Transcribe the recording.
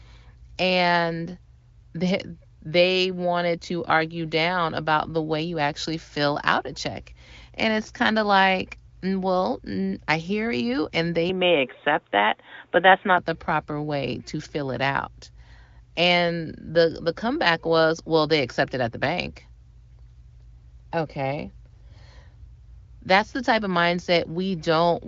and they, they wanted to argue down about the way you actually fill out a check. And it's kind of like, mm, well, mm, I hear you, and they may accept that, but that's not the proper way to fill it out. And the the comeback was, well, they accepted at the bank. Okay. That's the type of mindset we don't